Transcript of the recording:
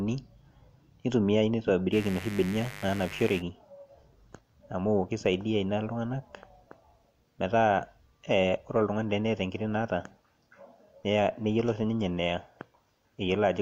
neitumiyai neitobirieki enoshi imbenia naanapishoreki amu keisaidia ina iltunganak ,metaa ore oltungani teneeta enkiti neeta, nayiolo sii ninye neya eyiolo ajo